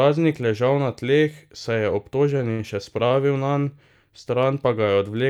Praznik ležal na tleh, se je obtoženi še spravil nanj, stran pa ga je odvlekel